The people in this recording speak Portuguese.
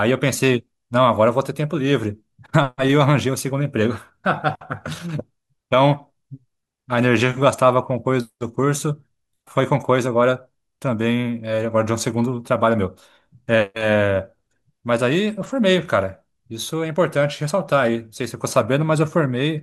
Aí eu pensei, não, agora eu vou ter tempo livre. Aí eu arranjei o segundo emprego. Então, A energia que eu gastava com coisa do curso foi com coisa agora também, é, agora de um segundo trabalho meu. É, é, mas aí eu formei, cara. Isso é importante ressaltar aí. Não sei se você ficou sabendo, mas eu formei